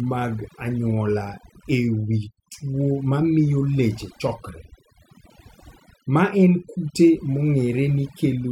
mag anyuola e wi tuo mamio leche chokore, ma en kute mong'ere ni kelo